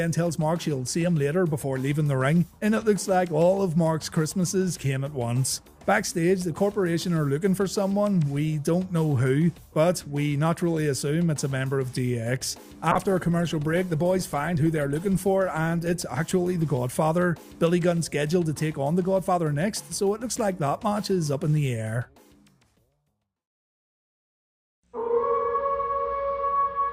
then tells Mark she'll see him later before leaving the ring, and it looks like all of Mark's Christmases came at once. Backstage, the corporation are looking for someone, we don't know who, but we naturally assume it's a member of DX. After a commercial break, the boys find who they're looking for, and it's actually The Godfather. Billy Gunn scheduled to take on The Godfather next, so it looks like that match is up in the air.